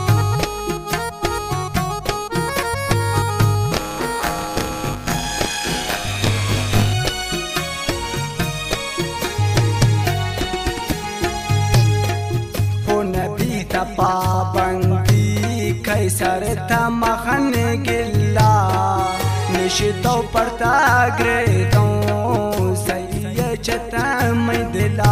पाबंदी कैसर तमखन गिल्ला निशितो पड़ता ग्रेदों सैय चतम दिला